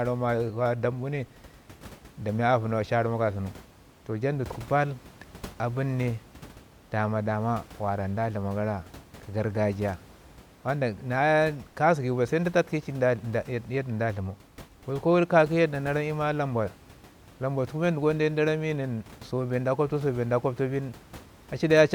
nin ma danbu ne da miya apəno a ci a ramau gara kasən toh jandu tuku bau abən n dama- dama kə gargajiya na ka zəgiwu bai sai nda tatə ki yadda da dlamau. Crusku ka ki yadda na ramu ma lamba, lamba tuku men in da rami nin ma so bee da gwabtau so bee da gwabtau bin a ci dai a